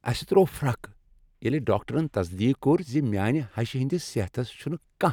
اسہ تروو پھركھ ییٚلہ ڈاکٹرن تصدیق كوٚر ز میانہ ہشہِ ہندِس صحتس چھنہٕ كانہہ